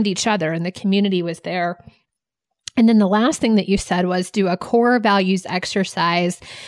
each other, and the community was there. And then the last thing that you said was do a core values exercise